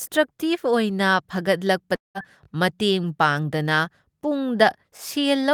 constructive ꯑꯣꯏꯅ ꯐꯒꯠꯂꯛꯄꯗ ꯃꯇꯦꯡ ꯄꯥꯡꯗꯅ ꯄꯨꯡꯗ ꯁꯦꯜ